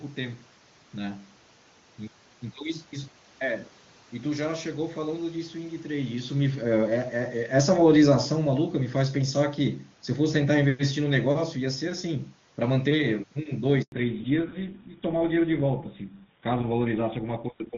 tempo, né? En- Então, isso, isso- é. E tu já chegou falando de swing trade. Isso me, é, é, é- é, essa valorização maluca me faz pensar que se eu fosse tentar investir no negócio, ia ser assim, para manter um, dois, três dias e, e tomar o dinheiro de volta. Se caso valorizasse alguma coisa com